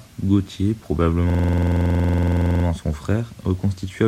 Gautier, probablement son frère, reconstitua